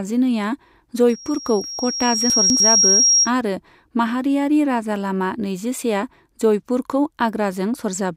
बाजिनैआ जयपुरखौ क'टाजों सरजाबो आरो माहारियारि राजालामा नैजिसेआ जयपुरखौ आग्राजों सरजाबो।